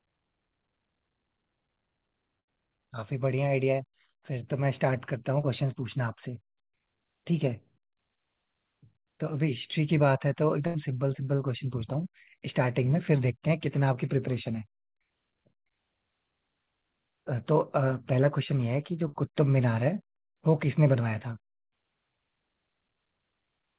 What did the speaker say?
काफी बढ़िया आइडिया है फिर तो मैं स्टार्ट करता हूँ क्वेश्चंस पूछना आपसे ठीक है तो अभी हिस्ट्री की बात है तो एकदम सिंपल सिंपल क्वेश्चन पूछता हूँ स्टार्टिंग में फिर देखते हैं कितना आपकी प्रिपरेशन है अ, तो अ, पहला क्वेश्चन ये है कि जो कुतुब मीनार है वो किसने बनवाया था